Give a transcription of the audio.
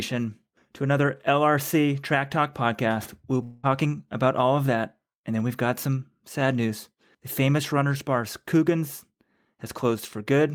Nation, to another LRC Track Talk podcast. We'll talking about all of that, and then we've got some sad news. The famous runners bar Coogan's has closed for good.